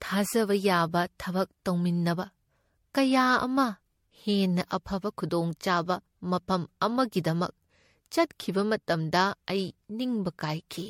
ꯊꯥꯖꯕ ꯌꯥꯕ ꯊꯕꯛ ꯇꯧꯃꯤꯟꯅꯕ ꯀꯌꯥ ꯑꯃ ꯍꯦꯟꯅ ꯑꯐꯕ ꯈꯨꯗꯣꯡꯆꯥꯕ ꯃꯐꯝ ꯑꯃꯒꯤꯗꯃꯛ ꯆꯠꯈꯤꯕ ꯃꯇꯝꯗ ꯑꯩ ꯅꯤꯡꯕ ꯀꯥꯏꯈꯤ ꯫